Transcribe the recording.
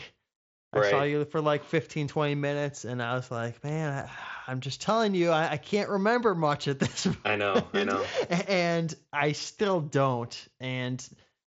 Right. I saw you for like 15, 20 minutes, and I was like, man, I, am just telling you, I, I, can't remember much at this point. I know, I know. and I still don't. And